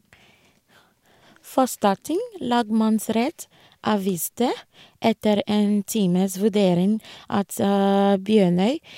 Frostating lagmannsrett avviste etter en times vurdering at Bjørnøy